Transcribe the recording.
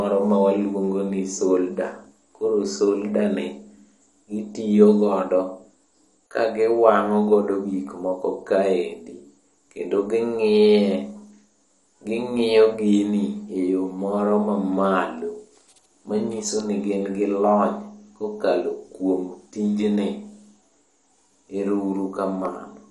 mawaluongo ni solda. Koro soldani gitiyo godo ka giwang'o godo gik moko kaendi. Kendo gi ng'iye, ging'iyo gini eyo moro mamalo manyiso ni gin gi lony kokalo kuom tijni. Erouru kamano.